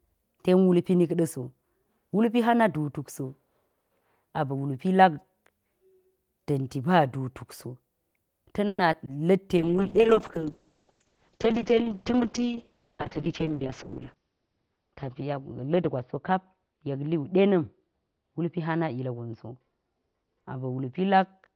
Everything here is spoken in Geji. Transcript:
Ten wulpi nik da̱so, wulpi hana duu tuk so aba̱ wulpi lak da̱nti ba duu tuk so ta̱ ma let ten wal delop ka̱m ta̱ liten ta̱mti ata̱ liten byaswul lapiya gwa lit gwas wo kap yek liwu de na̱m. Wulpi hana ilgin so hana ilinso aba̱ wulpi lak